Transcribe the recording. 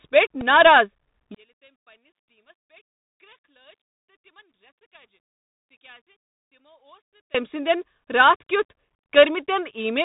پیٹھ ناراض ییٚلہ تٔمۍ پنٛنس ٹیمس پیٹھ کرٛیکھ لٲج تہٕ تمن ریژھٕ کجہ، تکیاز تمو اوس نہٕ تٔمۍ سٕندین راتھ کیتھ کٔرۍمٕتین ای